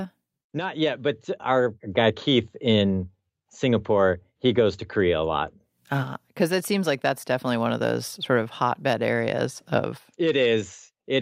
Not yet, but our guy Keith in Singapore, he goes to Korea a lot. Ah, because it seems like that's definitely one of those sort of hotbed areas of it is it